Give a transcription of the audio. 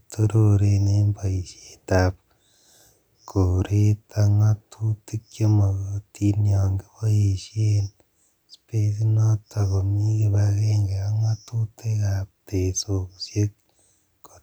toreri en boisietab koret ak ng'atutik chemokotin yon kiboisheb spesinoton komi kibagenge ak ngatutikab teksosiek kot